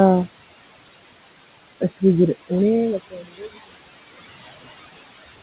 ashri kir unaegatt'angojikani,